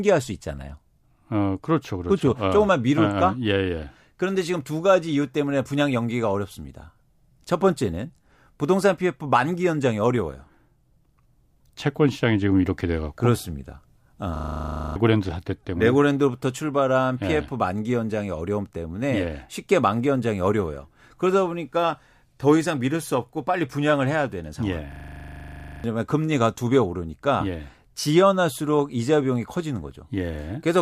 수 있잖아요. 어, 그렇죠. 그렇죠. 그렇죠? 어, 조금만 미룰까? 어, 어, 예, 예. 그런데 지금 두 가지 이유 때문에 분양 연기가 어렵습니다. 첫 번째는 부동산 PF 만기 연장이 어려워요. 채권 시장이 지금 이렇게 돼 갖고 그렇습니다. 어. 레고랜드 사태 때문에 레고랜드부터 출발한 PF 예. 만기 연장이 어려움 때문에 예. 쉽게 만기 연장이 어려워요. 그러다 보니까 더 이상 미룰 수 없고 빨리 분양을 해야 되는 상황. 예. 뭐냐면 금리가 두 배 오르니까 예. 지연할수록 이자 비용이 커지는 거죠. 예. 그래서